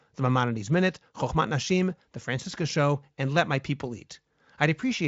The Maimonides Minute, Chochmat Nashim, The Francisca Show, and Let My People Eat. I'd appreciate